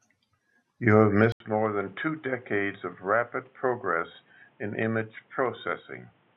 You have missed more than two decades of rapid progress in image processing.